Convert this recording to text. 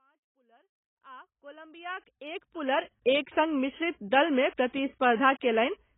पाँच पुलर आ कोलम्बियाक एक पुलर एक सङ्ग मिश्रित दलमे प्रतिस्पर्धा कयलनि